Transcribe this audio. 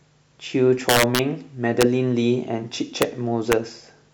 Chew Chor Meng Madeleine Lee and Catchick Moses